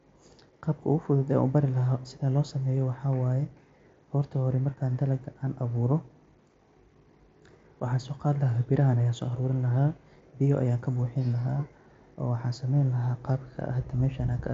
Qabka ogufudud e an ubari laha waxa waye. Horta marka hore markan an dalaga an aburo waxan soqadi laha birahan waxan kabuxini laha biyo oo waxan sameyni laha qabka an hada meeshan